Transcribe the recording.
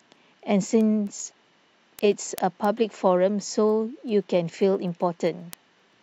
and since it's a public forum so you can feel important